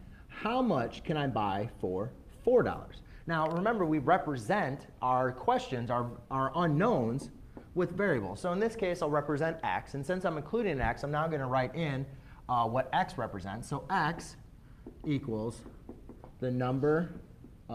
how much can I buy for $4? Now remember, we represent our questions, our, our unknowns, with variables. So in this case, I'll represent x. And since I'm including x, I'm now going to write in uh, what x represents. So x equals the number